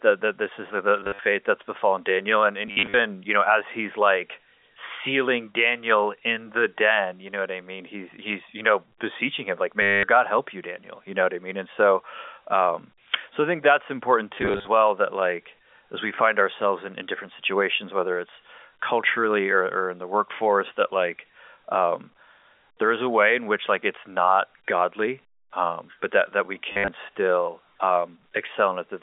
that that this is the, the the fate that's befallen Daniel, and and even you know as he's like sealing Daniel in the den. You know what I mean? He's he's you know beseeching him like, "May God help you, Daniel." You know what I mean? And so, um, so I think that's important too as well. That like as we find ourselves in, in different situations, whether it's culturally or, or in the workforce, that like um, there is a way in which like it's not godly, um, but that that we can still um, excel in it. That